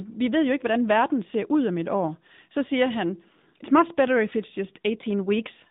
vi ved jo ikke, hvordan verden ser ud om et år. Så siger han, it's much better if it's just 18 weeks.